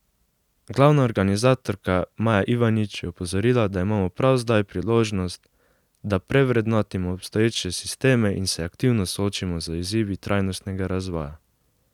Glavna organizatorka Maja Ivanič je opozorila, da imamo prav zdaj priložnost, da prevrednotimo obstoječe sisteme in se aktivno soočimo z izzivi trajnostnega razvoja.